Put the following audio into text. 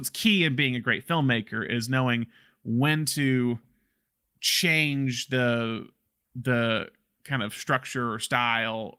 what's key in being a great filmmaker is knowing when to change the the kind of structure or style